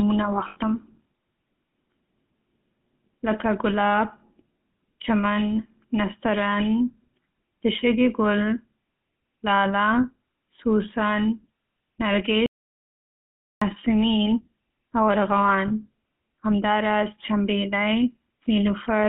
نومونه واخلم: ګلاب، چمن، نسترن،، رازقي، شګې ګل، لاله، سوسن، نرگس، ياسمین، او ارغوان. همداراز، چمبيلي، نيلوفر،